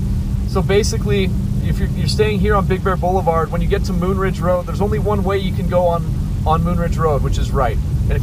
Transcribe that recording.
So basically, if you're, you're staying here on Big Bear Boulevard, when you get to Moonridge Road, there's only one way you can go on on Moonridge Road, which is right. And if